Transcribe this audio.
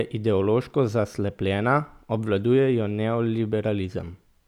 je ideološko zaslepljena, obvladuje jo neoliberalizem.